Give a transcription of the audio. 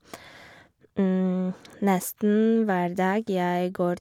Nesten hver dag jeg går